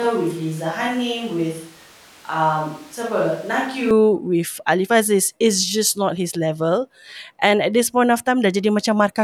with Liza Hanim, with um, siapa? Nakyu, with Alif Aziz is just not his level. And at this point of time, dah jadi macam markah